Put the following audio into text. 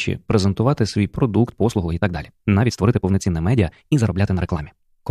ніші, презентувати свій продукт, послугу і так далі, навіть створити повноцінне медіа і заробляти на рекламі.